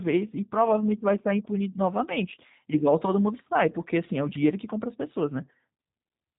vez e provavelmente vai sair impune novamente. Igual todo mundo sai, porque assim, é o dinheiro que compra as pessoas, né?